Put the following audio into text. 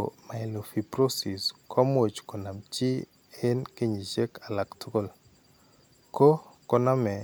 myelofibrosis ko much konam chi eng' kenyisiek alak tugul, ko koname